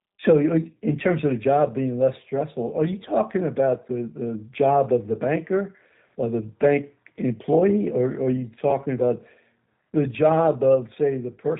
So, you- in terms of the job being less stressful, are you talking about the, the job of the banker or the bank employee, or, are you talking about the job of, say, the